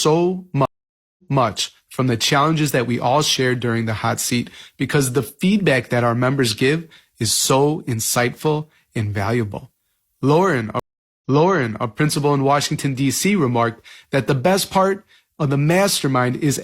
so much from the challenges that we all share during the hot seat because the feedback that our members give is so insightful and valuable. Lauren, a principal in Washington, D.C., remarked that the best part of the mastermind is